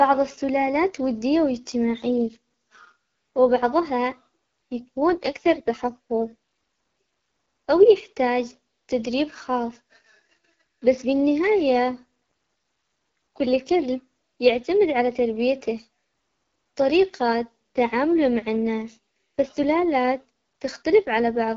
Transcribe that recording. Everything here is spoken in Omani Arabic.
يختلف من بعض من كلب من كلب إلى